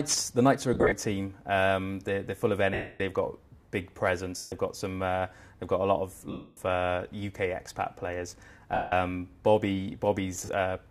Knights, the Knights are a great team. Um, they're, they're full of energy. They've got big presence. They've got some. Uh, they've got a lot of lot of uh, UK expat players. Um, Bobby Bobby's uh,